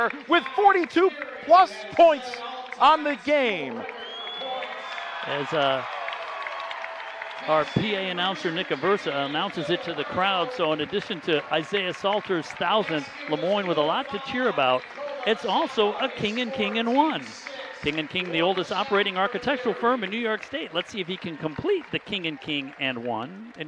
with 42 plus points on the game. As uh, our PA announcer, Nick Aversa, announces it to the crowd. So, in addition to Isaiah Salter's thousandth, Le Moyne with a lot to cheer about, it's also a king and king and one. King and King, the oldest operating architectural firm in New York State. Let's see if he can complete the King and King and one and